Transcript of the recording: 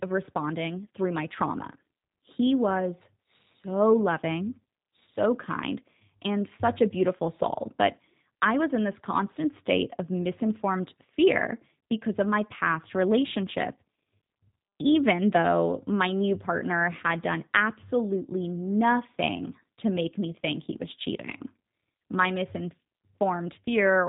of responding through my trauma. He was so loving, so kind, and such a beautiful soul, but I was in this constant state of misinformed fear because of my past relationship, even though my new partner had done absolutely nothing to make me think he was cheating. My misinformed fear